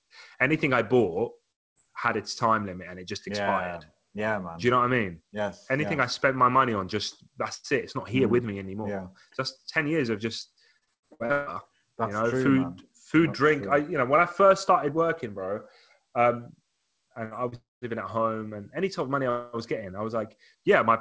anything I bought had its time limit and it just expired. Yeah. yeah man. Do you know what I mean? Yes. Anything I spent my money on, just that's it. It's not here mm. with me anymore. Yeah. Just ten years of just whatever. That's you know, true, food, man. food, that's drink. True. I, you know, when I first started working, bro, um, and obviously living at home and any type of money I was getting, I was like, yeah, my